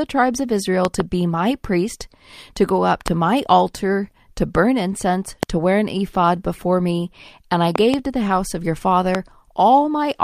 tribes of Israel to be my priest, to go up to my altar, to burn incense, to wear an ephod before me. And I gave to the house of your father all my